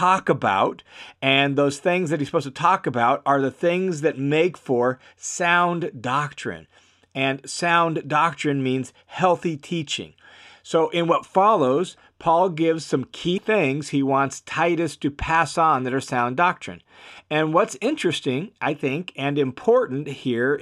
talk about, and those things that he's supposed to talk about are the things that make for sound doctrine. And sound doctrine means healthy teaching. So, in what follows, Paul gives some key things he wants Titus to pass on that are sound doctrine. And what's interesting, I think, and important here